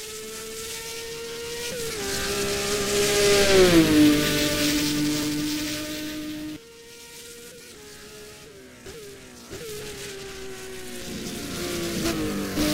Yeah.